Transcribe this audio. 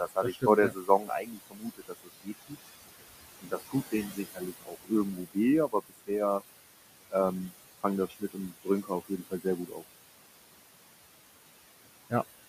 das hatte das ich stimmt, vor der ja. Saison eigentlich vermutet, dass das wehtut. Und das tut denen sicherlich auch irgendwo weh, aber bisher ähm, fangen das Schmidt und Brünker auf jeden Fall sehr gut auf. Ja,